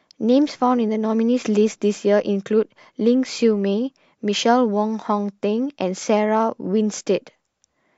names found in the nominees' list this year include Ling Siew May Michael Wong Hong Teng and Sarah Winstedt